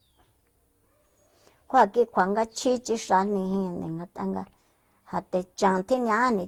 ku ja kikjua nga chjíchi xáajníi jíin ngat'a nga ja nde chan tjiña'ájni